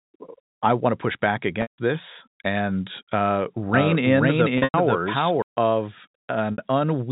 I want to push back against this and uh, rein in the powers of an unwieldy